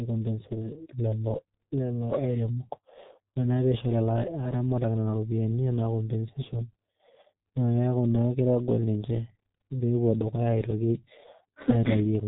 aikompaset lelo airemok ore naa ake peisho lelo aramat iropiyiani enaa compensation naa keeku naa keitagol ninche peepuo dukuya aitayu